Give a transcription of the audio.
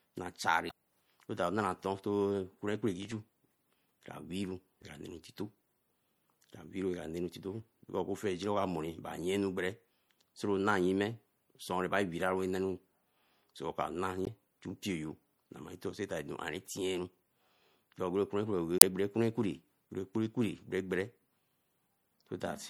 Na chari so that nara nton okuo ekwere ki ju kra weeru kra neeru ntito, because oku afeigine wa owa mer wa yanu gbere, ro na nyime osuun eba weraru neeru. Oka na yime chu mpioyo nama ntito, so that